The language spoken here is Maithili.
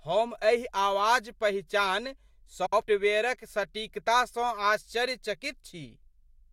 हम एहि आवाज पहिचान सॉफ्टवेयरक सटीकतासँ आश्चर्यचकित छी।